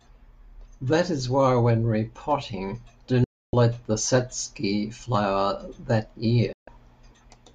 That is why when repotting, do let the Satsuki flower that year.